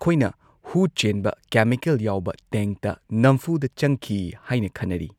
ꯃꯈꯣꯏꯅ ꯍꯨ ꯆꯦꯟꯕ ꯀꯦꯃꯤꯀꯦꯜ ꯌꯥꯎꯕ ꯇꯦꯡꯛꯇ ꯅꯝꯐꯨꯗ ꯆꯪꯈꯤ ꯍꯥꯏꯅ ꯈꯟꯅꯔꯤ꯫